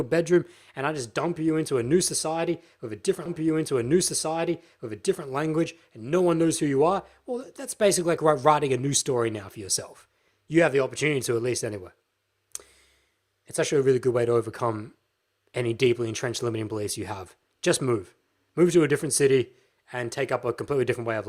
bedroom, and I just dump you into a new society with a different language and no one knows who you are. Well, that's basically like writing a new story now for yourself. You have the opportunity to, at least anyway. It's actually a really good way to overcome any deeply entrenched limiting beliefs you have. Just move. Move to a different city, and take up a completely different way of